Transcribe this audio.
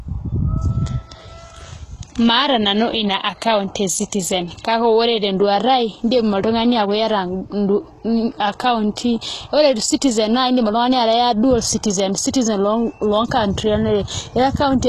Maata nanu ina account e eCitizen kake ore tenduata aai iindim oltung'ani aaku iata akaunti, ore eCitizen idim oltung'ani ataa dual citizen citizen loo country are iata account